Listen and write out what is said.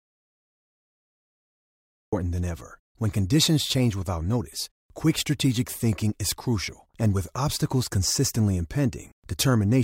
important than ever. When conditions change without notice, quick strategic thinking is crucial. And with obstacles consistently impending, determination